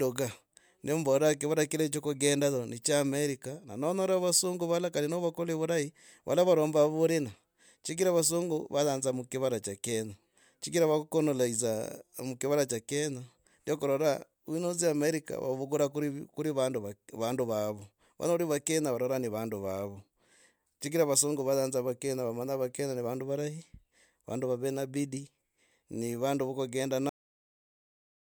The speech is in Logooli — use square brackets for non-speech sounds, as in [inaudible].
midoga. Nembora kivawa kirya cha kugenda dza ni cha america na nonyore vasungu valala kari novakol [hesitation] olola varomba vulina chigira vasungu vayanza mukivara cha kenya chigira vacolonizaa mkivara cha kenya ndio kuroraa [hesitation] nadzia america ni vandu vavo. chigira vasungu vayanza vakenya. vamanya vakenya ni vandu varahi. vandu vave ne bidi ni vondo vo kugendaa navo